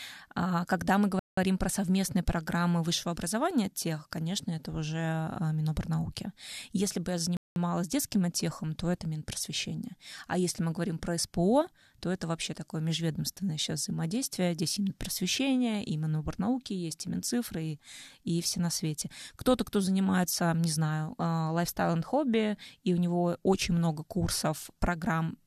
А, когда мы говорим про совместные программы высшего образования тех, конечно, это уже а, Минобрнауки. Если бы я занималась детским отехом, то это Минпросвещение. А если мы говорим про СПО, то это вообще такое межведомственное сейчас взаимодействие. Здесь и Минпросвещение, и Минобрнауки, есть и Минцифры, и, и все на свете. Кто-то, кто занимается, не знаю, а, лайфстайл и хобби, и у него очень много курсов, программ